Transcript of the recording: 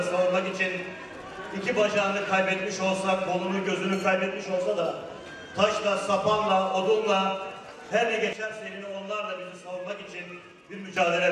ve savunmak için iki bacağını kaybetmiş olsa, kolunu gözünü kaybetmiş olsa da taşla, sapanla, odunla her ne geçerse eline onlarla bizi savunmak için bir mücadele